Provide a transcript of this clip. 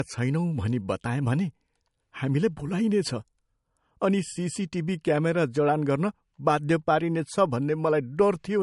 छैनौँ भनी बताएँ भने हामीलाई बोलाइनेछ अनि सिसिटिभी क्यामेरा जडान गर्न बाध्य पारिनेछ भन्ने मलाई डर थियो